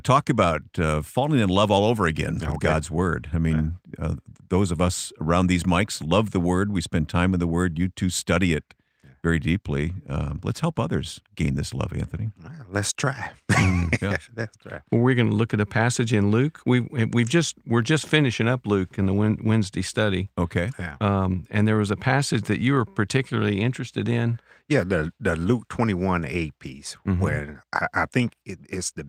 talk about uh, falling in love all over again with okay. God's Word. I mean, yeah. uh, those of us around these mics love the Word. We spend time with the Word. You two study it very deeply. Um, let's help others gain this love, Anthony. Well, ah, let's try. mm, yeah. let's try. Well, we're going to look at a passage in Luke. We we've just we're just finishing up Luke in the Wednesday study. Okay. Yeah. Um, and there was a passage that you were particularly interested in. Yeah, the the Luke twenty one eight piece, mm-hmm. where I, I think it, it's the